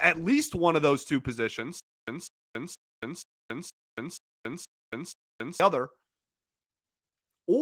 at least one of those two positions. other.